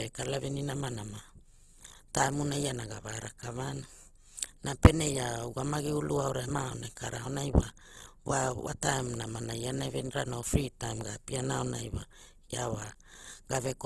kalaveni namanama taimuna iana gava rakavana, na pene ia ugamagi u lu aurai ma aoneka ra aonai wa ua wa taim namana lana e venirana or fritaimga apiana aonai wa ia wa gave